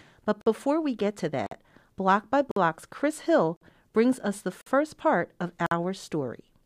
but before we get to that, Block by Block's Chris Hill brings us the first part of our story.